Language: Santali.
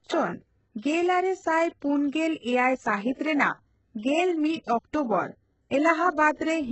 ᱵᱚᱪᱪᱚᱱ ᱜᱮᱞᱟᱨᱮ ᱥᱟᱭ ᱯᱩᱱ ᱜᱮᱞ ᱮᱭᱟᱭ ᱥᱟᱦᱤᱛ ᱨᱮᱱᱟ ᱜᱮᱞ ᱢᱤᱛ ᱚᱠᱴᱳᱵᱚᱨ ᱮᱞᱟᱦᱟᱵᱟᱫ ᱨᱮ